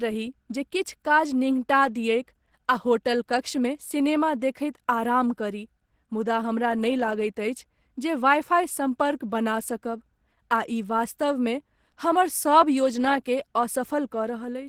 रही जे किछु काज निङ्घटा दियैक आ होटलकक्षमे सिनेमा देखैत आराम करी मुदा हमरा नहि लगैत अछि जे वाइफाइ सम्पर्क बना सकब आ ई वास्तवमे हमर सब योजनाकेँ असफल कऽ रहल